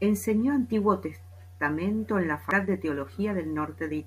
Enseñó Antiguo Testamento en la Facultad de Teología del Norte de